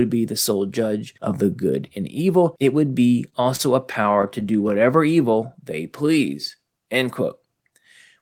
would be the sole judge of the good and evil, it would be also a power to do whatever evil they please. End quote.